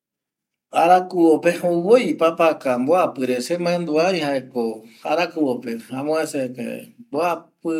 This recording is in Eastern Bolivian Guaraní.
arakuvo pe ou voi papaca re mbuapi re semandua ai, arakuvo pe ko amopese ve